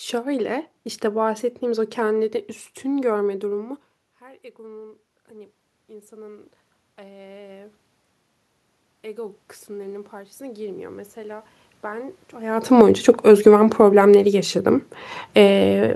şöyle işte bahsettiğimiz o kendini üstün görme durumu her egonun hani insanın ego kısımlarının parçasına girmiyor. Mesela ben hayatım boyunca çok özgüven problemleri yaşadım. Ee,